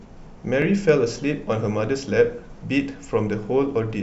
Mary fell asleep on her mother's lap beat from the whole ordeal